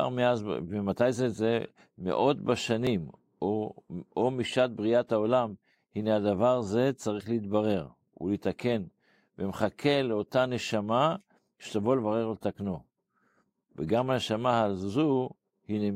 מאז, ומתי זה? זה מאות בשנים, או, או משעת בריאת העולם, הנה הדבר זה צריך להתברר ולתקן, ומחכה לאותה נשמה שתבוא לברר ולתקנו. וגם הנשמה הזו, הנה